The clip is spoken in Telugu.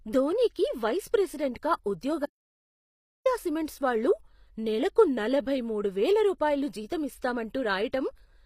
ధోనీకి వైస్ ప్రెసిడెంట్గా ఉద్యోగానికి ఇండియా సిమెంట్స్ వాళ్ళు నెలకు నలభై మూడు వేల రూపాయల జీతం ఇస్తామంటూ రాయటం